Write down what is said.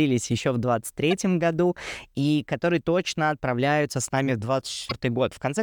еще в 2023 году и которые точно отправляются с нами в 2024 год. В конце